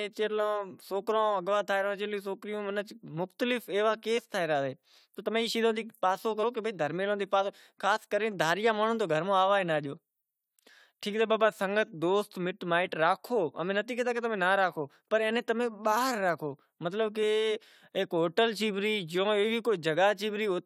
دوست مٹ مائٹ راکھو امیں نتھی کہتا ناں راکھو پنڑ اینے تمیں باہر راکھو کو ہوٹل تھی